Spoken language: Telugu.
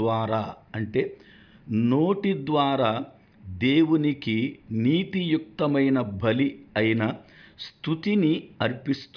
ద్వారా అంటే నోటి ద్వారా దేవునికి నీతియుక్తమైన బలి అయిన స్థుతిని అర్పిస్తూ